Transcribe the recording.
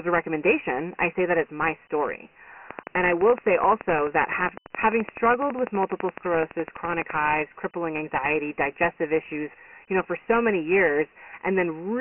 a recommendation. I say that it's my story. And I will say also that have, having struggled with multiple sclerosis, chronic hives, crippling anxiety, digestive issues, you know, for so many years, and then